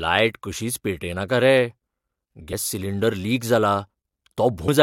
light कशींच पेटयनाका रे, गॅस सिलिंडर लीक जाला, तो भुम्म